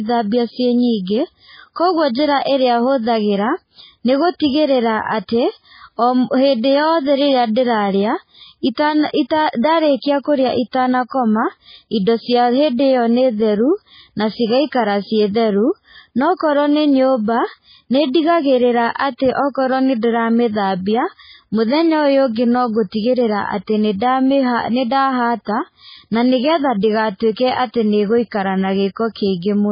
ũgũcithambia ciĩ nyingĩ, koguo njĩra ĩrĩa hũthagĩra, nĩgũtigĩrĩra atĩ o hĩndĩ yothe rĩrĩa ndĩrarĩa, itana ita ndarĩkia kũrĩa itana koma, indo cia hĩndĩ ĩyo nĩ theru, na cigaikara ciĩ theru, nokorwo nĩ nyũmba, nĩndigagĩrĩra akorwo nĩndĩramĩthambia, mũthenya ũyũ ũngĩ nongũtigĩrĩra atĩ nĩndamĩ nĩndahata, na nĩgetha ndĩgatwĩke atĩ nĩgũikara na gĩko kĩingĩ